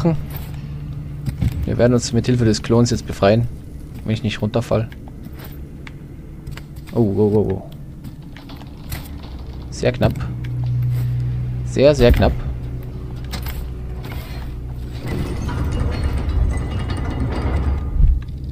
machen. Wir werden uns mit Hilfe des Klons jetzt befreien, wenn ich nicht runterfall. Oh, oh, oh, oh. Sehr knapp. Sehr, sehr knapp.